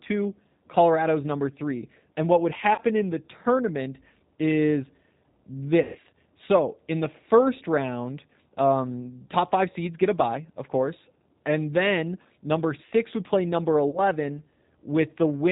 two, Colorado's number three. And what would happen in the tournament is this. So in the first round, um, top five seeds get a bye, of course. And then number six would play number 11, with the winner